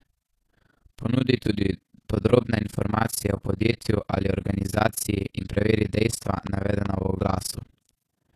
Ponudi tudi podrobne informacije o podjetju ali organizaciji in preveri dejstva, navedena v oglasu.